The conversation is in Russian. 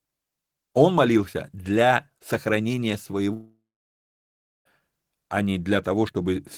Он молился для сохранения своего а не для того, чтобы